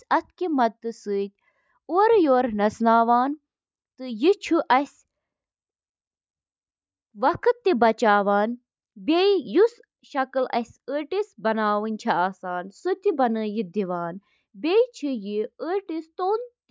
تیز تہٕ کنٹرول کرتھ، مس ہنٛز شکل تہٕ اندازس پیٹھ بہتر کنٹرولس